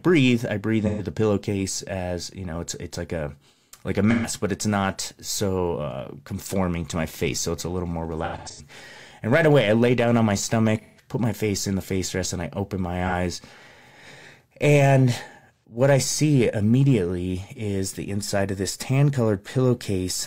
breathe, I breathe the pillowcase as you know it's it's like a like a mask, but it's not so uh, conforming to my face, so it's a little more relaxing. And right away, I lay down on my stomach, put my face in the face rest, and I open my eyes. And what I see immediately is the inside of this tan colored pillowcase